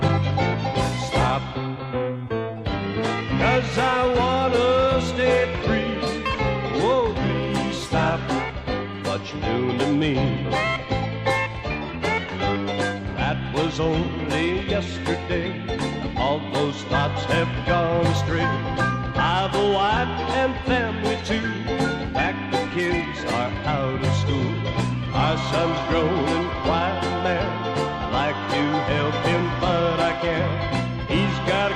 Stop. Cause I wanna stay Much new to me. That was only yesterday. All those thoughts have gone straight. I've a wife and family too. Back the kids are out of school. My son's grown and quite a man. Like to help him, but I can't. He's got a